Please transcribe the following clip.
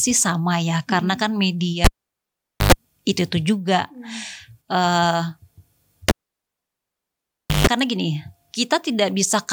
sih sama ya, hmm. karena kan media itu tuh juga hmm. uh, Karena gini, kita tidak bisa